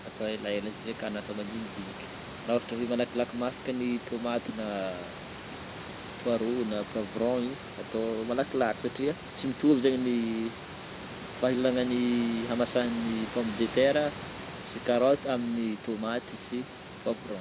atao elaela izy ka na atao madinidiniky, raha ohatra hoe malakilaky masaka ny tômaty na poireaux na poivron igny atao malakilaky satria tsy mitovy zegny faelagnan'ny hamasahan'ny pomme de terre sy karôty amin'ny tômaty sy poivron